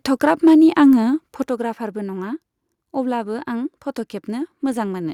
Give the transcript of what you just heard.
एथ'ग्राब मानि आङो फट'ग्राफारबो नङा, अब्लाबो आं फट' खेबनो मोजां मोनो।